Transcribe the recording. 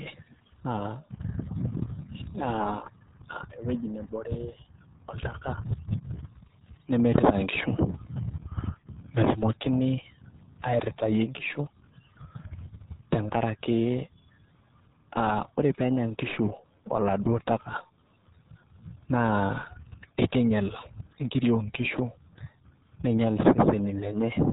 aa ewueji nebore, oltaka nemeirita nkishu. metumokini airitayie nkishu, tenkaraki a ore peenyae nkishu oladuop taka, naa ekingial nkiri oo nkishu, neing'ial iseseni lenye